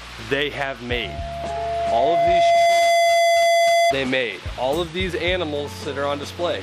they have made. All of these trees, they made. All of these animals that are on display,